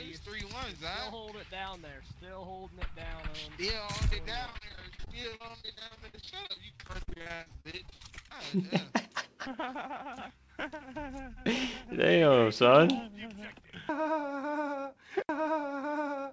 Hey, three ones, Still holding it down there. Still holding it down. On. Um, Still on it down there. Still on it down there. Shut up, you country ass bitch. Damn, son.